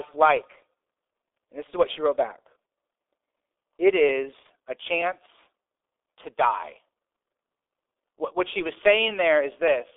like? And this is what she wrote back It is a chance to die. What, what she was saying there is this